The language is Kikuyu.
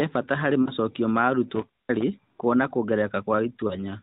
bata harĩ macokio ma arutwo kuona kuongereka gwa tũanya.